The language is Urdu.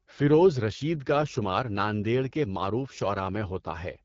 فیروز رشید کا شمار ناندیڑ کے معروف شُعَراء میں ہوتا ہے۔